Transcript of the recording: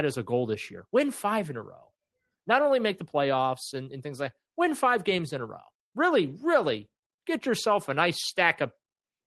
as a goal this year win five in a row. Not only make the playoffs and, and things like win five games in a row. Really, really get yourself a nice stack of